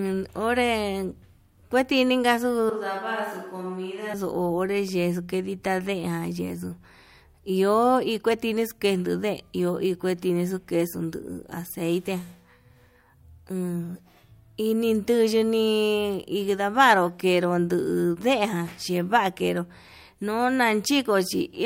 onré kutinaxu ndavaxu comidaxu ho onré yexuu kedita deen, jan yexuu hi iho kenduu deen iho iketinixu kexuu nduu aceite iin ni nuyuu nii, hi navaru kenduu nuu yeján keva'a yenró yo inka chi